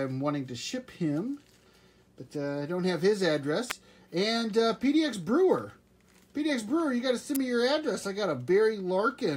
I'm wanting to ship him. But uh, I don't have his address. And uh, PDX Brewer. PDX Brewer, you got to send me your address. I got a Barry Larkin